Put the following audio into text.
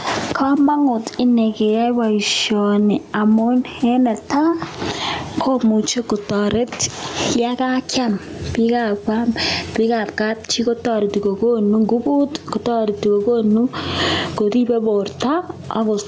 Kamangut keai. poishani amun tariti keam AK.kokon (nguvu) ako